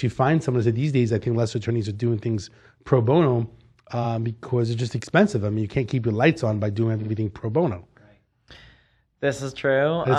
you find someone. I said these days, I think less attorneys are doing things pro bono um, because it's just expensive. I mean, you can't keep your lights on by doing everything pro bono. This is true. And it's